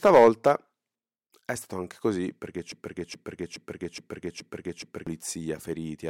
volta è stato anche così perché ci polizia, feriti,